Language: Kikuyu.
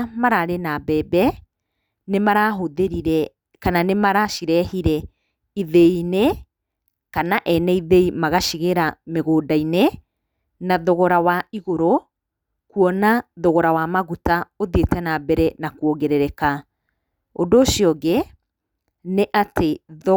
mararĩ na mbembe, nĩ marahũthĩrire kana nĩ maracirehire ithĩ-inĩ kana ene ithĩi magacigĩra mĩgũnda-inĩ, na thogora wa igũrũ, kuona thogora wa maguta ũthiĩte na mbere na kuongerereka. Ũndũ ũcio ũngĩ, nĩ atĩ